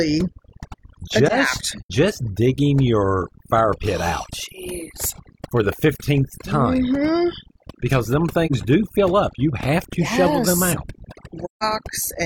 just, adapt. Just digging your fire pit out. Oh, jeez. Oh, for the 15th time. Mm-hmm because them things do fill up. You have to yes. shovel them out. Rocks